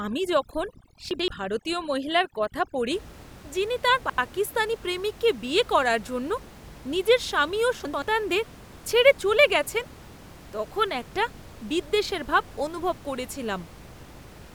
আমি যখন সেই ভারতীয় মহিলার কথা পড়ি যিনি তাঁর পাকিস্তানি প্রেমিককে বিয়ে করার জন্য নিজের স্বামী ও সন্তানদের ছেড়ে চলে গেছেন, তখন একটা বিদ্বেষের ভাব অনুভব করেছিলাম।